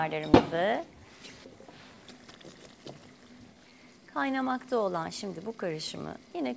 enginarlarımızı. Kaynamakta olan şimdi bu karışımı yine